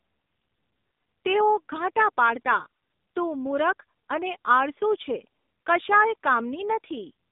તેઓ ઘાંટા પાડતાં, તું મૂરખ અને આળસુ છે, કશાય કામની નથી!